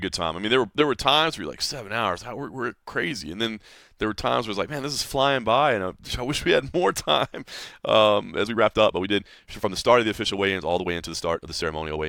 good time. I mean, there were there were times where we were like seven hours. How we're, we're crazy. And then there were times where it's like, man, this is flying by, and I, I wish we had more time um, as we wrapped up. But we did from the start of the official weigh-ins all the way into the start of the ceremonial